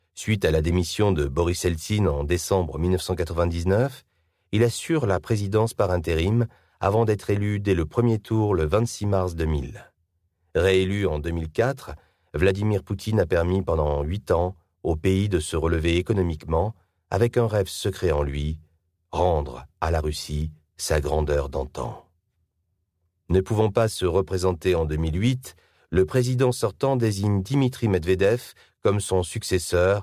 suite à la démission de Boris Eltsine en décembre 1999, il assure la présidence par intérim avant d'être élu dès le premier tour le 26 mars 2000. Réélu en 2004, Vladimir Poutine a permis pendant huit ans au pays de se relever économiquement avec un rêve secret en lui, rendre à la Russie sa grandeur d'antan. Ne pouvant pas se représenter en 2008, le président sortant désigne Dimitri Medvedev comme son successeur,